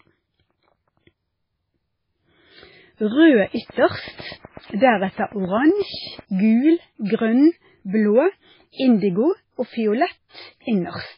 Rød ytterst, deretter oransje, gul, grønn, blå, indigo og fiolett innerst.